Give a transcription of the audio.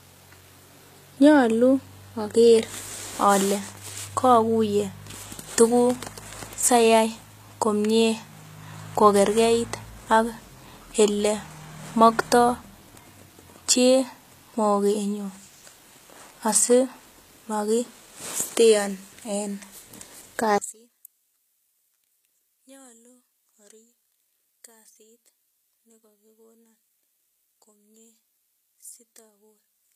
nyolu oker ole kokuye tuguk sayai komie kokerkeit ok ole mokto chemokenyun asimokisteon en kasit nyolu orib kasit nekokikon komie sitobur.